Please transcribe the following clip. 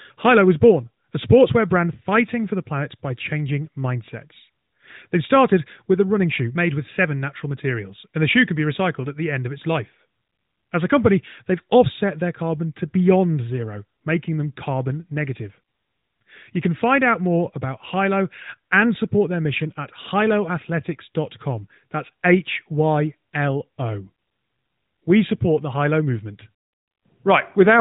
Hylo was born, a sportswear brand fighting for the planet by changing mindsets. They've started with a running shoe made with seven natural materials, and the shoe can be recycled at the end of its life. As a company, they've offset their carbon to beyond zero, making them carbon negative. You can find out more about Hylo and support their mission at hyloathletics.com. That's H Y L O. We support the Hylo movement. Right, without